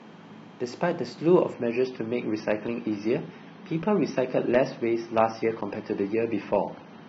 despite the slew of measures to make recycling easier people recycled less waste last year compared to the year before